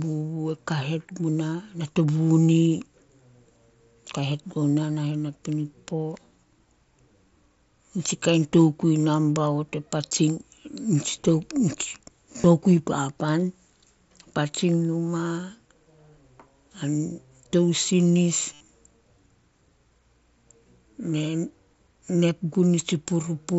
bubu e kahet guna, na tubuni kahet guna nahen napinipo. Nitsi kain tokui nambaot e patsing tokui papan. Patsing numa ain tou sinis. Ne nep gun nitsi purpur